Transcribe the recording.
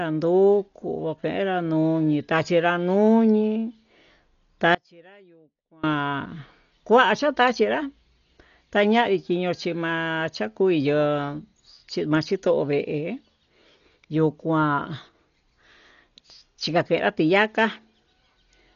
ndukuu kokenra nuñi tachinra nuñi, tachinra kuan kuatacha tachenrá tañavi chinuu chimachá kuiyo chamachito vee yo'o kuan chikakenra tiyaká